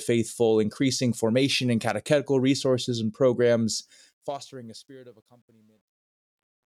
faithful, increasing formation and catechetical resources and programs, fostering a spirit of accompaniment and so